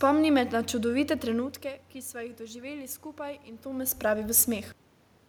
Spomni me na čudovite trenutke, ki sva jih doživeli skupaj, in to me spravi v smeh.